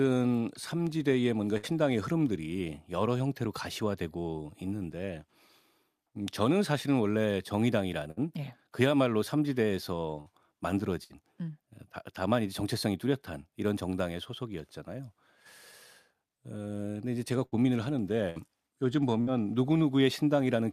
어쨌든 삼지대의 뭔가 신당의 흐름들이 여러 형태로 가시화되고 있는데 음, 저는 사실은 원래 정의당이라는 네. 그야말로 삼지대에서 만들어진 음. 다, 만 이제 정체성이 뚜렷한 이런 정당의 소속이었잖아요. 어, 근데 이제 제가 고민을 하는데 요즘 보면 누구누구의 신당이라는